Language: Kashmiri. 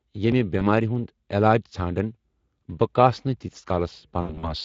ییٚمہِ بٮ۪مارِ ہُنٛد علاج ژھانٛڑن، بہٕ کاسہٕ نہٕ تیٖتِس کالس پَنُن مَس۔